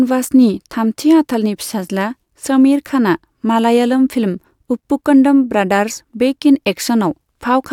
शानवासनि थामथि आथालनि फिसाज्ला शमीर खानआ Malayalam film 'Uppukandam brothers back in एक्शन'आव फाव